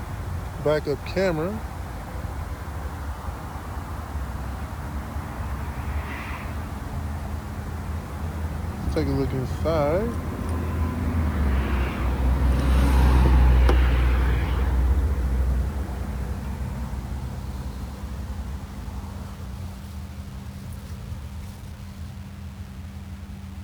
backup camera. Let's take a look inside.